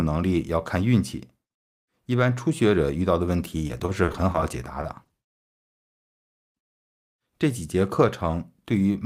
能力要看运气，一般初学者遇到的问题也都是很好解答的。这几节课程对于